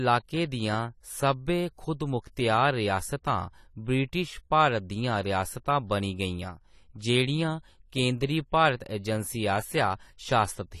लाके दियां सब्भै खुदमख्तयार रियासतां ब्रिटिश भारत दियां रियासतां बनी गेइयां, जेह्‌‌ड़ियां केंदरी भारत आजैंसी आसेआ शासत